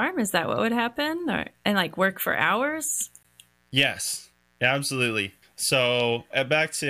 farm is that what would happen or and like work for hours yes absolutely so uh, back to